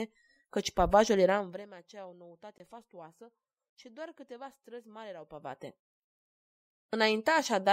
căci pavajul era în vremea aceea o noutate fastoasă și doar câteva străzi mari erau pavate. Înainta așadar,